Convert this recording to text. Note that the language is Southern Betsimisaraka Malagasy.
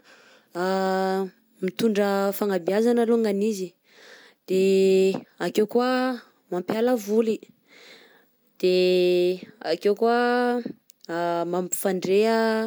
mitondra fanabeazana alongany izy, de akeo koa mampiala voly, de ake koa mampifandre a